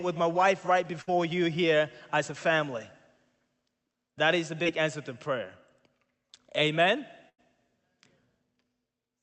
with my wife right before you here as a family. That is the big answer to prayer. Amen.